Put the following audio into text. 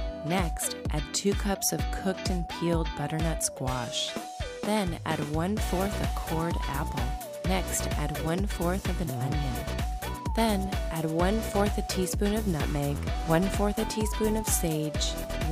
Next, add 2 cups of cooked and peeled butternut squash. Then add 1 4th of cored apple. Next, add 1 4th of an onion. Then add 1 4th a teaspoon of nutmeg, 1 4th a teaspoon of sage,